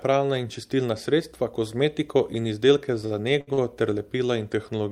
pralna in čistilna sredstva, kozmetiko in izdelke za nego ter lepila in tehnologije.